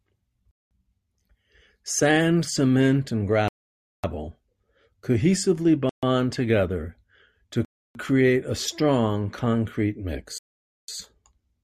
Sand, Cement and Gravel cohesively bond together to create a strong concrete mix.